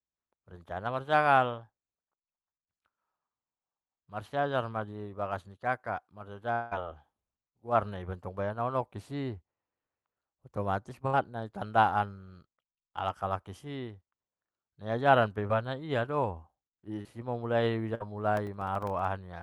rencana marjagal marsiajar ma i bagas ni kakak, guarna pe baya mahok disi otomatis mabahat na di tandan alak-alak isi, nai ajaran ia do, disi ma ulai u ida ro aha nia,